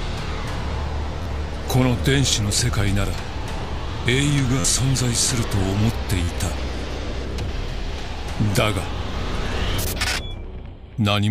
この電子の世界なら英雄が存在すると思っていただが何